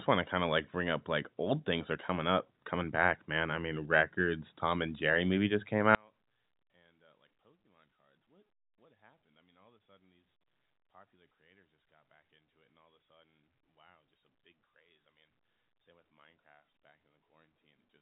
want to kind of like bring up like old things are coming up, coming back, man. I mean, records, Tom and Jerry movie just came out, and uh, like Pokemon cards. What what happened? I mean, all of a sudden these popular creators just got back into it, and all of a sudden, wow, just a big craze. I mean, same with Minecraft back in the quarantine, it just